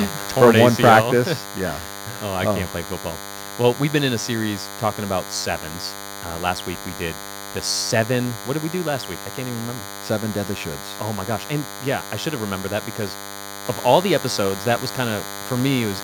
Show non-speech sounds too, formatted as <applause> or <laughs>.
<laughs> for one ACL. practice. Yeah. oh, I can't oh. play football. Well, we've been in a series talking about sevens. Uh, last week we did the seven. What did we do last week? I can't even remember. Seven deadly shoulds. Oh my gosh! And yeah, I should have remembered that because of all the episodes, that was kind of for me it was